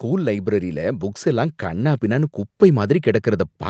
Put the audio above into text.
school லைப்ரரியில புக்ஸெல்லாம் கன்னாபின்னான்னு குப்பை மாதிரி கிடக்கிறத